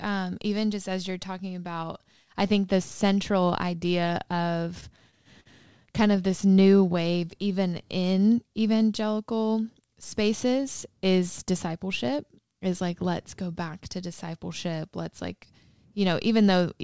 um, even just as you're talking about, I think the central idea of, kind of this new wave, even in evangelical spaces, is discipleship. Is like, let's go back to discipleship. Let's like, you know, even though